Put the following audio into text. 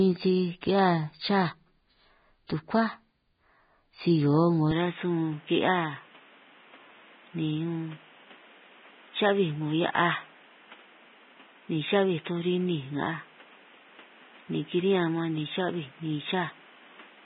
huin si ki'hiaj xaj tukuáj si hioo 'ngo rasun ki'hia ni unn, xa'huij 'ngo hia'aj ni xa'huij toj rininj nngaj ni kiri'ñan man ni xa'huij ni xaj,